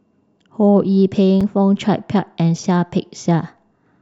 Ho Yee Ping Fong Chong Pik and Seah Peck Seah